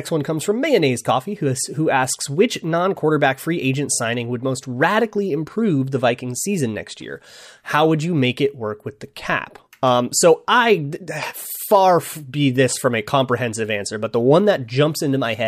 next one comes from Mayonnaise Coffee, who asks which non quarterback free agent signing would most radically improve the Vikings season next year? How would you make it work with the cap? Um, so I far be this from a comprehensive answer, but the one that jumps into my head